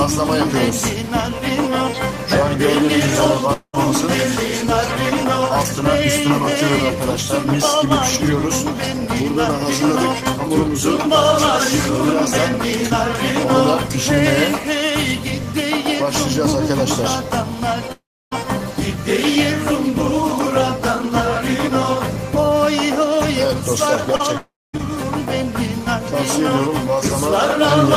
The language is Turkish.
Bazlama yapıyoruz. Şu an gördüğünüz üzere bazlamamızın altına üstüne batıyoruz arkadaşlar. Mis gibi pişiriyoruz. Burada da hazırladık hamurumuzu. Birazdan onu da pişirmeye başlayacağız arkadaşlar. Evet dostlar gerçekten tavsiye ediyorum. Bazlama Ermenilerin